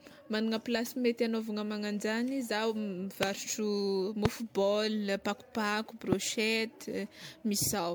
plasy mety hagnaovana mananjagny zaho mivarotro môfo baolina, pakopako, brochette, misao